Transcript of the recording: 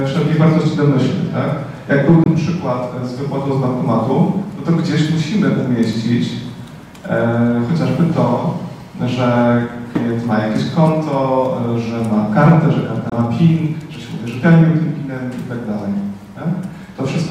wszelkiej wartości domyślnych, tak? Jak był ten przykład z wykładu z bankomatu, no to gdzieś musimy umieścić chociażby to, że klient ma jakieś konto, że ma kartę, że karta ma PIN, że się uwierzytelnił tym PINem i tak dalej. Tak? To